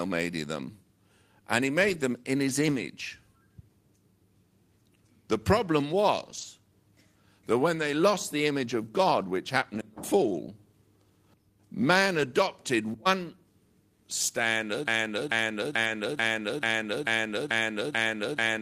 made he them, and he made them in his image. The problem was that when they lost the image of God, which happened in the fall, man adopted one standard